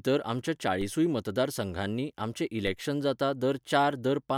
भितर आमच्या चाळीसूय मतदार संघांनी आमचें इलेक्शन जाता दर चार दर